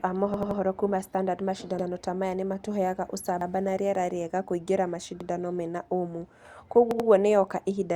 a mũhoro kuuma standard mashidano ta maya nĩmatũheaga ũcamba na rĩera rĩega kũingĩra mashidano mĩ na ũmu . Kũgua nĩyũka ihinda